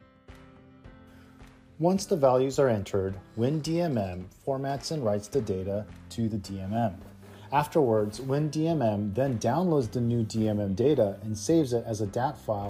Once the values are entered, WinDMM formats and writes the data to the DMM. Afterwards, WinDMM then downloads the new DMM data and saves it as a DAT file